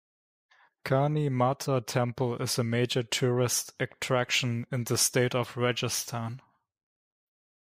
Karni Mata Temple is a major tourist attraction in the state of Rajasthan.